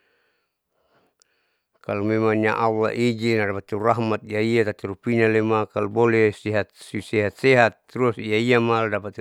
kalomemangya allah ijin adapati rahmat iaia tapi lupinanama kalo boleh sehat susehat sehat rua suiaiama dapati